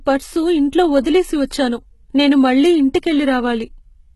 Purse ఇంట్లో వదిలేసి వచ్చాను. నేను మళ్ళీ ఇంటికెళ్ళి రావాలి.